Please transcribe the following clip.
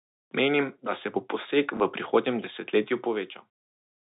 Menim, da se bo posek v prihodnjem desetletju povečal.